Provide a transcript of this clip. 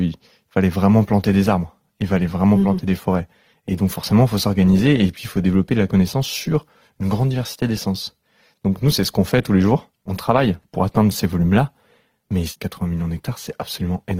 fallait vraiment planter des arbres, il fallait vraiment mmh. planter des forêts. Et donc forcément, il faut s'organiser et puis il faut développer la connaissance sur une grande diversité d'essences. Donc nous, c'est ce qu'on fait tous les jours. On travaille pour atteindre ces volumes-là, mais 80 millions d'hectares, c'est absolument